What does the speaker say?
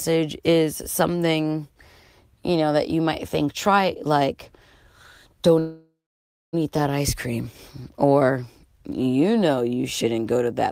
message is something, you know, that you might think try like, don't eat that ice cream, or you know you shouldn't go to that